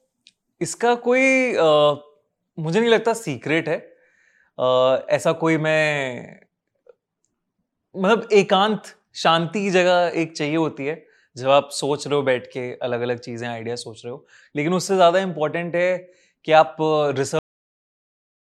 इसका कोई आ, मुझे नहीं लगता सीक्रेट है आ, ऐसा कोई मैं मतलब एकांत शांति की जगह एक चाहिए होती है जब आप सोच रहे हो बैठ के अलग अलग चीज़ें आइडिया सोच रहे हो लेकिन उससे ज़्यादा इम्पॉर्टेंट है कि आप रिसर्च